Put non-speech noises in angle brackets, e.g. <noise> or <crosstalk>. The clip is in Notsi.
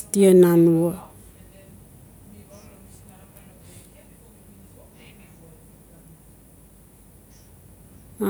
tia nanua <noise>